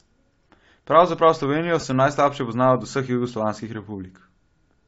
Pravzaprav, Slovenijo sem najslabše poznal od vseh jugoslovanskih republik.